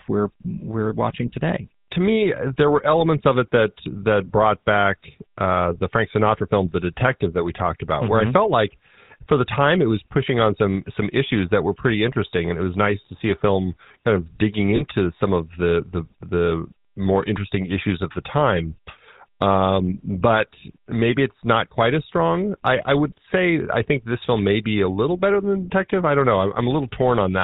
we're we're watching today to me, there were elements of it that that brought back uh, the Frank Sinatra film, The Detective, that we talked about, mm-hmm. where I mm-hmm. felt like for the time it was pushing on some some issues that were pretty interesting, and it was nice to see a film kind of digging into some of the the the more interesting issues of the time. Um, but maybe it's not quite as strong. I, I, would say I think this film may be a little better than Detective. I don't know. I'm, I'm a little torn on